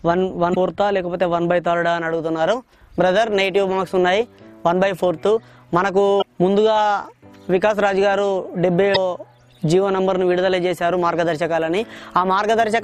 one one ఫోర్తా లేకపోతే one by థర్డా అని అడుగుతున్నారు బ్రదర్ నెగిటివ్ మార్క్స్ ఉన్నాయి వన్ బై ఫోర్త్ మనకు ముందుగా వికాస్ రాజు గారు డెబ్బై జీవో నంబర్ను విడుదల చేశారు మార్గదర్శకాలని ఆ మార్గదర్శకాలలో